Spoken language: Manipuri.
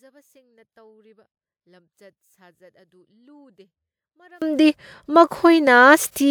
ꯄꯥꯝꯖꯕꯁꯤꯡꯅ ꯇꯧꯔꯤꯕ ꯂꯝꯆꯠ ꯁꯥꯖꯠ ꯑꯗꯨ ꯂꯨꯗꯦ, ꯃꯔꯝꯗꯤ ꯃꯈꯣꯏꯅ